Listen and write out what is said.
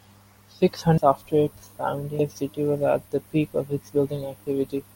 Six hundred after its founding, the city was at the peak of its building activity.